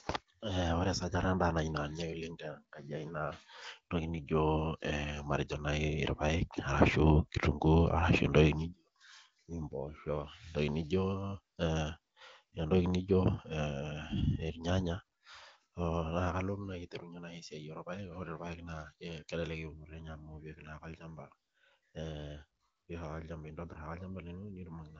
Ore sajata najii naa ninye naati enkaji naa entoki naijio irpaek arashu kitunguu arashu matejo entoki naijio mboshok entoki naijio irnganya naa kalotu naaji aierunye esiai orpaek ore irpaek naa kelelek amu entobir ake olchamba naa